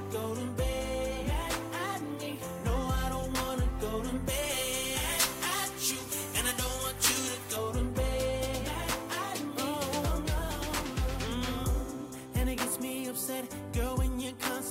gets me upset, girl, when you're